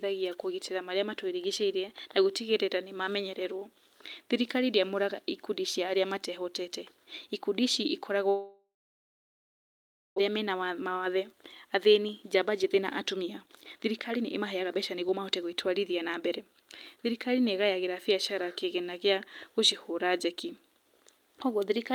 iteithagia kũgitĩra marĩa matũrigicĩirie na gũtigĩrĩra nĩmamenyererwo. Thirikari ndĩamũraga ikundi cia arĩa matehotete. Ikundi ici ikoragwo arĩa mena wath, mawathe, njamba njĩthĩ na atumia. Thirikari nĩ ĩmaheaga mbeca nĩgwo mahote gwĩtwarithia nambere. Thirikari nĩgayagĩra biacara kĩgĩna gĩa gũcihũra njeki. Ũguo thirikari